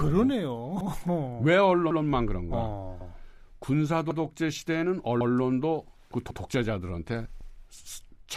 그러네요. 왜 언론만 그런가? 어. 군사 독재 시대에는 언론도 그 독재자들한테